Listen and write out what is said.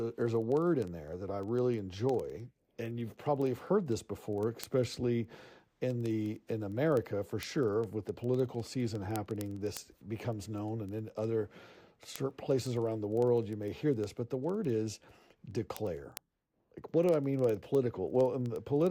the, there's a word in there that I really enjoy, and you've probably have heard this before, especially in the in America for sure. With the political season happening, this becomes known, and in other places around the world, you may hear this. But the word is declare. Like, what do I mean by political? Well, in the political